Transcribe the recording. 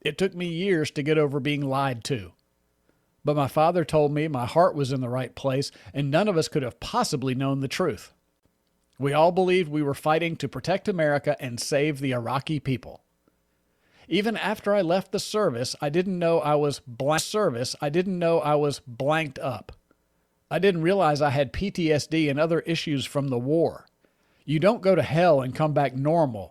it took me years to get over being lied to. But my father told me my heart was in the right place, and none of us could have possibly known the truth. We all believed we were fighting to protect America and save the Iraqi people. Even after I left the service, I didn't know I was blanked up. I didn't realize I had PTSD and other issues from the war. You don't go to hell and come back normal,